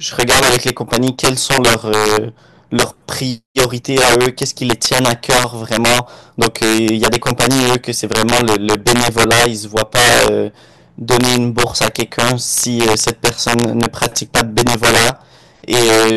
je regarde avec les compagnies quelles sont leurs, euh, leurs priorités à eux, qu'est-ce qui les tiennent à cœur vraiment. Donc, euh, il y a des compagnies, eux, que c'est vraiment le, le bénévolat. Ils ne se voient pas euh, donner une bourse à quelqu'un si euh, cette personne ne pratique pas de bénévolat. Et euh,